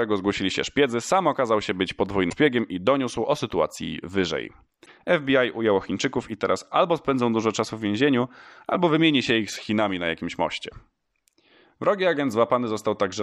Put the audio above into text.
którego zgłosili się szpiedzy, sam okazał się być podwójnym szpiegiem i doniósł o sytuacji wyżej. FBI ujęło Chińczyków i teraz albo spędzą dużo czasu w więzieniu, albo wymieni się ich z Chinami na jakimś moście. Wrogi agent złapany został także